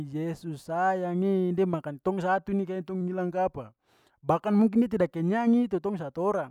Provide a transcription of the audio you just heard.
Yesus sayang eh, da makan tong satu ini kayaknya tong hilang kapa. Bahkan mungkin dia tidak kenyang itu tong satu orang.